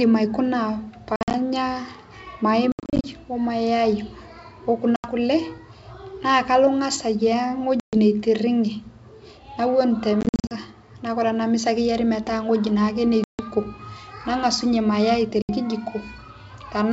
aikuna paanya irmaembei ormayai okuna kule, nakangasa ayiaya wueji naitiringe, naton temisa na ore enamisa na keton ake tewueji naituku ,nangasa nye mayai aiteleli jiko ,tanaa